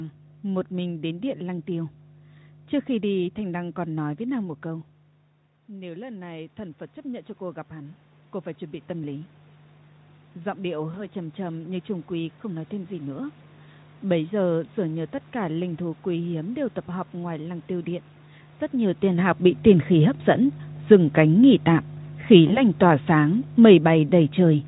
một mình đến điện Lăng Tiêu. Trước khi đi, Thanh Đăng còn nói với nàng một câu. Nếu lần này thần Phật chấp nhận cho cô gặp hắn, cô phải chuẩn bị tâm lý. Giọng điệu hơi trầm trầm như trùng quy không nói thêm gì nữa bây giờ dường như tất cả linh thú quý hiếm đều tập hợp ngoài lăng tiêu điện. Rất nhiều tiền học bị tiền khí hấp dẫn, dừng cánh nghỉ tạm, khí lành tỏa sáng, mây bay đầy trời,